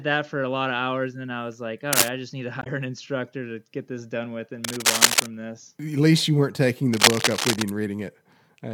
that for a lot of hours. And then I was like, all right, I just need to hire an instructor to get this done with and move on from this. At least you weren't taking the book up with you and reading it